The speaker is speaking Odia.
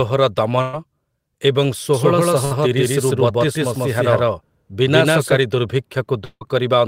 ଦମନ, ଏବଂ ଷୋହଳଶହ ତିରିଶରୁ ବତିଶ ମସିହାର ବିନାଶକାରୀ ଦୁର୍ଭିକ୍ଷକୁ କରିବା